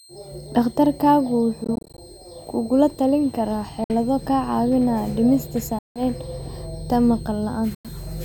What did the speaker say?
Dhakhtarkaagu wuxuu kugula talin karaa xeelado kaa caawinaya dhimista saamaynta maqal la'aanta.